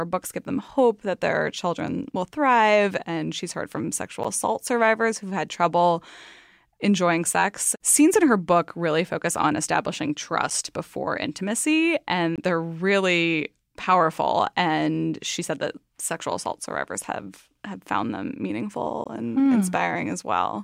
books give them hope that their children will thrive. And she's heard from sexual assault survivors who've had trouble enjoying sex. Scenes in her book really focus on establishing trust before intimacy, and they're really powerful. And she said that sexual assault survivors have, have found them meaningful and mm. inspiring as well.